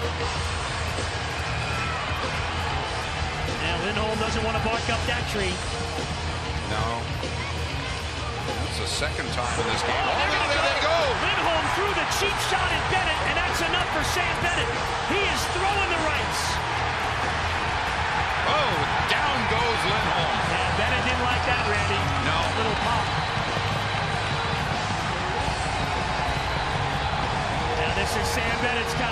Now Lindholm doesn't want to bark up that tree. No. It's the second time in this game. Oh, oh there, there, they go. Lindholm threw the cheap shot at Bennett, and that's enough for Sam Sam Bennett's kind